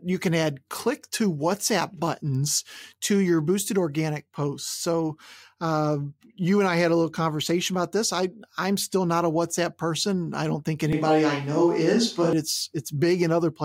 You can add click to WhatsApp buttons to your boosted organic posts. So uh, you and I had a little conversation about this. I I'm still not a WhatsApp person. I don't think anybody I know is, but it's it's big in other